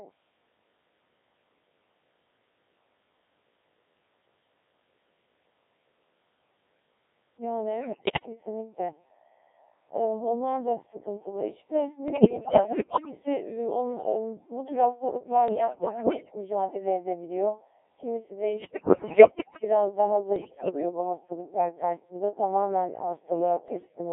Yani evet kesinlikle. Ee, Onlar da sıkıntılı. İşte ne bileyim yani kimisi e, on, e, bu tür hastalıklarla daha net mücadele edebiliyor. Kimisi de işte böyle biraz daha zayıf kalıyor bu hastalıklar karşısında. Tamamen hastalığa teslim